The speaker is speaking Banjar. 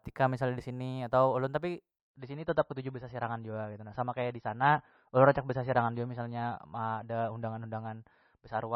kan misal disini atau ulun tapi disini tetap ketuju besasirangan jua ketu na sama kaya disana ulun rancak besasirangan jua misalnya ma da undangan- undangan besaruan